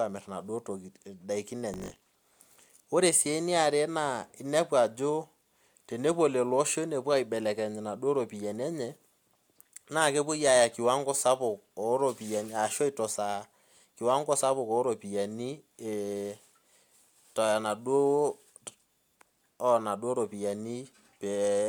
amir naduo tokitin ore si eniare na tenepuo loshon apuo aibelekeny naduo ropiyiani enye namepuoi aya kiwango sapuk oropiyiani tenaduo onaduo ropiyani petum